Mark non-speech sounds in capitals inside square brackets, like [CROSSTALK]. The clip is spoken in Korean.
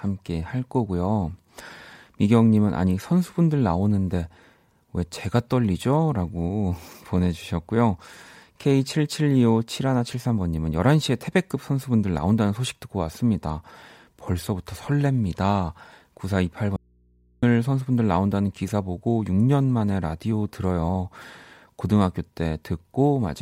함께 할 거고요. 미경님은 아니 선수분들 나오는데 왜 제가 떨리죠? 라고 [LAUGHS] 보내주셨고요. K7725-7173번님은 11시에 태백급 선수분들 나온다는 소식 듣고 왔습니다. 벌써부터 설렙니다. 9428번님, 오늘 선수분들 나온다는 기사 보고 6년 만에 라디오 들어요. 고등학교 때 듣고